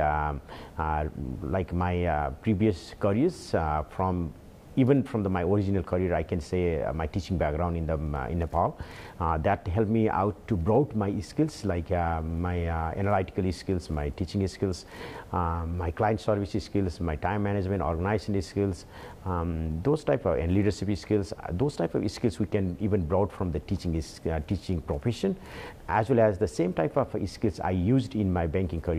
um, uh, like my uh, previous careers uh, from even from the, my original career, I can say uh, my teaching background in, the, uh, in Nepal, uh, that helped me out to broad my skills, like my analytical skills, my teaching skills, my client service skills, my time management, organizing skills, um, those type of, and leadership skills, those type of skills we can even broad from the teaching, teaching profession, as well as the same type of skills I used in my banking